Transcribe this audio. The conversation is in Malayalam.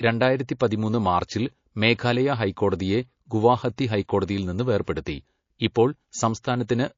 രണ്ടായിരത്തി പതിമൂന്ന് മാർച്ചിൽ മേഘാലയ ഹൈക്കോടതിയെ ഗുവാഹത്തി ഹൈക്കോടതിയിൽ നിന്ന് വേർപെടുത്തി, ഇപ്പോൾ സംസ്ഥാനത്തിന്